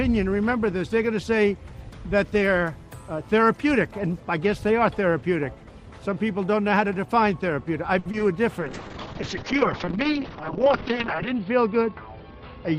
opinion, remember this, they're going to say that they're uh, therapeutic, and I guess they are therapeutic. Some people don't know how to define therapeutic. I view it different. It's a cure. For me, I walked in, I didn't feel good. A